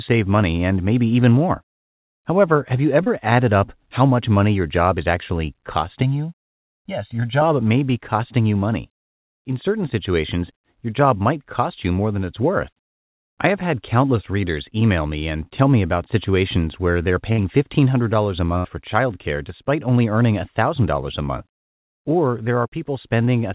save money, and maybe even more. However, have you ever added up how much money your job is actually costing you? Yes, your job may be costing you money. In certain situations, your job might cost you more than it's worth. I have had countless readers email me and tell me about situations where they're paying $1,500 a month for childcare despite only earning $1,000 a month. Or there are people spending